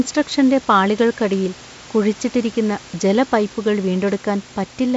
കൺസ്ട്രക്ഷന്‍റെ പാളികൾക്കടിയിൽ കുഴിച്ചിട്ടിരിക്കുന്ന ജല പൈപ്പുകള്‍ വീണ്ടെടുക്കാന്‍ പറ്റില്ല